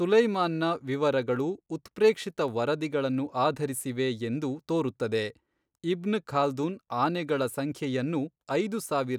ಸುಲೈಮಾನ್ನ ವಿವರಗಳು ಉತ್ಪ್ರೇಕ್ಷಿತ ವರದಿಗಳನ್ನು ಆಧರಿಸಿವೆ ಎಂದು ತೋರುತ್ತದೆ, ಇಬ್ನ್ ಖಾಲ್ದುನ್ ಆನೆಗಳ ಸಂಖ್ಯೆಯನ್ನು ಐದು ಸಾವಿರ